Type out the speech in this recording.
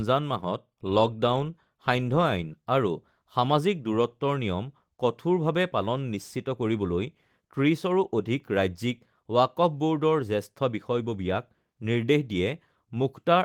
ৰমজান মাহত লকডাউন, সান্ধ্য আইন আৰু সমাজিক দূৰত্বৰ নিয়ম কঠোৰভাৱে পালন নিশ্চিত কৰিবলৈ ৩০ৰো অধিক ৰাজ্যিক ৱাকফ বৰ্ডৰ জেষ্ঠ বিষয়ববীয়াক নিৰ্দেশ দিয়ে মুখতাৰ